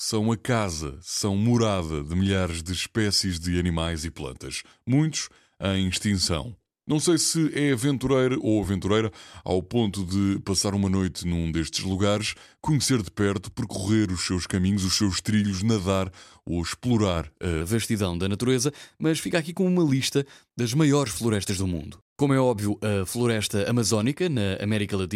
são a casa, são morada de milhares de espécies de animais e plantas, muitos em extinção. Não sei se é aventureira ou aventureira ao ponto de passar uma noite num destes lugares, conhecer de perto, percorrer os seus caminhos, os seus trilhos, nadar ou explorar a vastidão da natureza, mas fica aqui com uma lista das maiores florestas do mundo. Como é óbvio, a floresta amazónica na América